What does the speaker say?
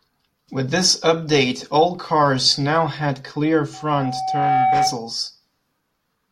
With this update all cars now had clear front turn bezels.